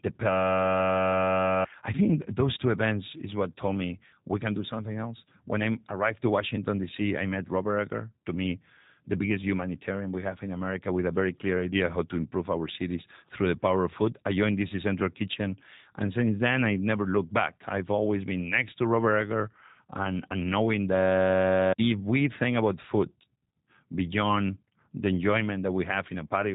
the pearl I think those two events is what told me we can do something else. When I arrived to Washington D.C., I met Robert Egger. To me. The biggest humanitarian we have in America, with a very clear idea how to improve our cities through the power of food. I joined DC Central Kitchen, and since then I've never looked back. I've always been next to Robert Egger, and, and knowing if we think about food beyond the enjoyment that we have in a party